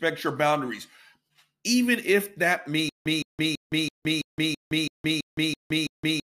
respect your boundaries, even if that means